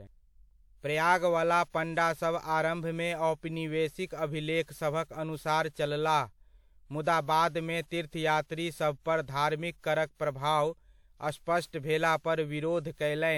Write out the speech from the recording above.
प्रयागवला पण्डासभ आरम्भमे औपनिवेशिक अभिलेखसभक अनुसार चललाह, मुदा बादमे तीर्थयात्रीसभपर धार्मिक करक प्रभाव स्पष्ट भेलापर विरोध कयलनि।